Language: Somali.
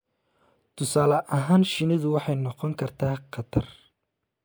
Tusaale ahaan, shinnidu waxay noqon kartaa khatar